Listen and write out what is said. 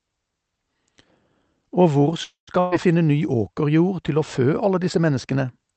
Og hvor skal vi finne ny åkerjord til å fø alle disse menneskene?